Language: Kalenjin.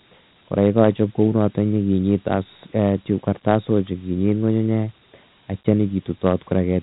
Kora ye kaichop kou notok nyi kinyit as kartasochu, kinyit ng'ung'unye atia nyi ki tutat kora ketik